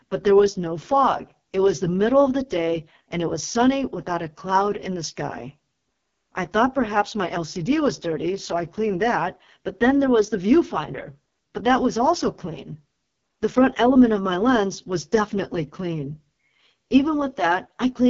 But there was no fog. It was the middle of the day, and it was sunny without a cloud in the sky. I thought perhaps my LCD was dirty, so I cleaned that, but then there was the viewfinder, but that was also clean. The front element of my lens was definitely clean. Even with that, I cleaned